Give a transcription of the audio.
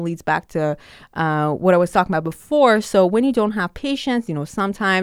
leads back to uh, what I was talking about before. So, when you don't have patience, you know, sometimes